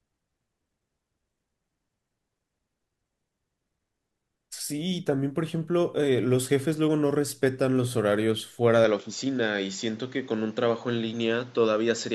Sí, también, por ejemplo, eh, los jefes luego no respetan los horarios fuera de la oficina y siento que con un trabajo en línea todavía sería